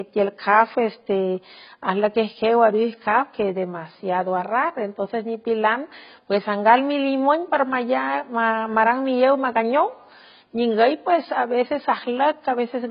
tiül caf este ajlüquejew arwij caf que demasiado arrar entonces nipilan pues angal milimon parmarang miíéw mangañeow ningüy pues a veces ajlüc a veces